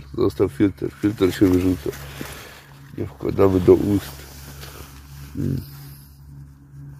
został filtr, filtr się wyrzuca. Nie wkładamy do ust. Hmm.